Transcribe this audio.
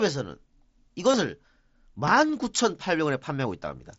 이것을 19,800원에 판매하고 있다고 합니다.